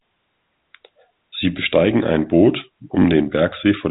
Sie besteigen ein Boot, um den Bergsee vor dem